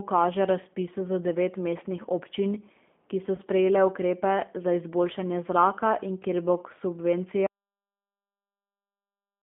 kaže razpisu za devet mestnih občin, ki so sprejele ukrepe za izboljšanje zraka in kjer bo k subvencijam